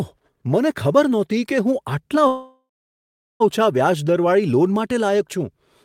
મને ખબર નહોતી કે હું આટલા ઓછા વ્યાજ દરવાળી લોન માટે લાયક છું.